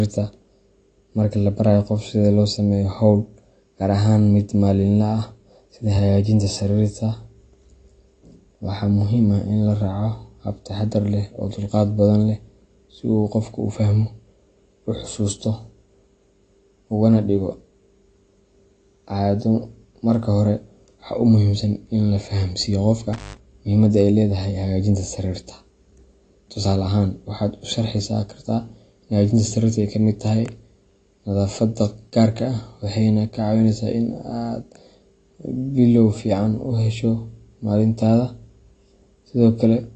sariirta. Marka la barayo qof sida loo sameeyo hawl, gaar ahaan mid maalinle ah sida hagaajinta sariirta, waxaa muhiim ah in la raaco hab taxaddar leh oo dulqaad badan leh si uu qofku u fahmo, u xasuusto, ugana dhigo caado. Marka hore, waxa ugu muhiimsan waa in la fahamsiiyo qofka muhiimadda ay leedahay hagaajinta sariirta. Tusaale ahaan, waxaad u sharraxi kartaa in hagaajinta sariirta ay ka mid tahay nadaafadda gaarka ah, waxayna kaa caawineysaa in aad bilow fiican u hesho maalintaada. Sidoo kale,